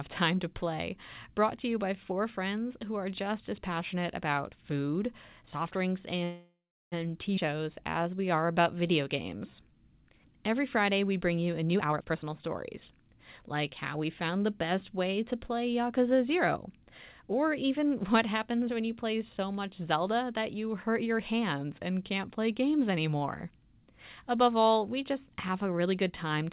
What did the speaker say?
time to play, brought to you by four friends who are just as passionate about food, soft drinks, and TV shows as we are about video games. Every Friday, we bring you a new hour of personal stories, like how we found the best way to play Yakuza Zero, or even what happens when you play so much Zelda that you hurt your hands and can't play games anymore. Above all, we just have a really good time